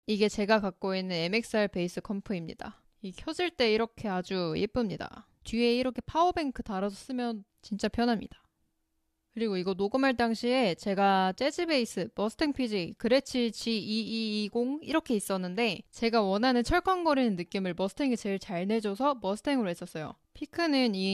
이게 제가 갖고 있는 MXR 베이스 컴프입니다. 이 켜질 때 이렇게 아주 예쁩니다. 뒤에 이렇게 파워뱅크 달아서 쓰면 진짜 편합니다. 그리고 이거 녹음할 당시에 제가 재즈 베이스, 머스탱 PJ, 그레치 G2220 이렇게 있었는데 제가 원하는 철컹거리는 느낌을 머스탱이 제일 잘 내줘서 머스탱으로 했었어요. 피크는 이